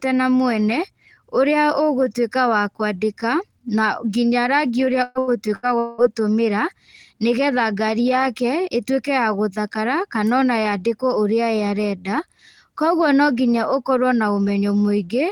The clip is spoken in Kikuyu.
na mwene ,ũrĩa ũgũtũĩka wa kwandĩka na ngĩnya rangi ũrĩa ũgũtũĩka wa gũtũmira. Nĩgetha ngari yake ĩtuĩke ya gũthakara kana ona yandĩkwo ũrĩa ye arenda kwa ogwo no ngĩnya ũkorwo na ũmenyo mũĩngĩ,